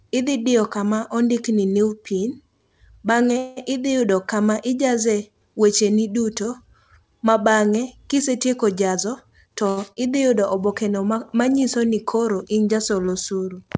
idhidiyo kama ondik ni new pin, bange' idhiyudo kame ijaze wecheni duto ma bange' kisetieko jazo tithiyudo obokeno manyiso ni koro in ja solosuru.